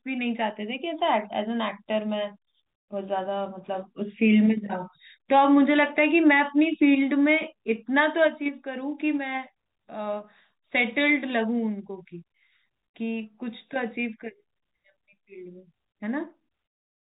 भी नहीं चाहते थे कि ऐसा एज एन एक्टर मैं बहुत ज्यादा मतलब उस फील्ड में जाऊं तो अब मुझे लगता है कि मैं अपनी फील्ड में इतना तो अचीव करूं कि मैं सेटल्ड लगूं उनको की कि कुछ तो अचीव करूं अपनी फील्ड में है ना